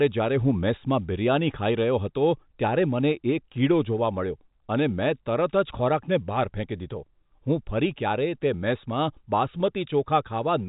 જ્યારે હું મેસમાં બિરયાની ખાઈ રહ્યો હતો, ત્યારે મને એક કીડો જોવા મળ્યો અને મેં તરત જ ખોરાકને બહાર ફેંકી દીધો. હું ફરી ક્યારેય તે મેસમાં બાસમતી ચોખા ખાવા